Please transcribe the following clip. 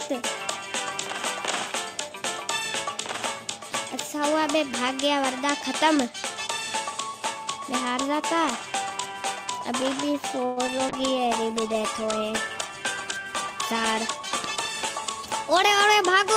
देखते ऐसा हुआ बे भाग गया वरदा ख़त्म मैं हार जाता अभी भी फोर लोग ही अरे भी डेथ हुए चार ओरे ओरे भागो